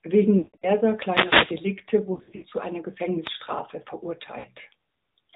Wegen diverser kleinerer Delikte wurde sie zu einer Gefängnisstrafe verurteilt.